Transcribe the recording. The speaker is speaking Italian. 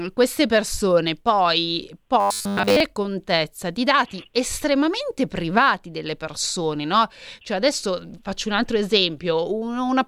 queste persone poi possono avere contezza di dati estremamente privati delle persone, no? Cioè adesso faccio un altro esempio, una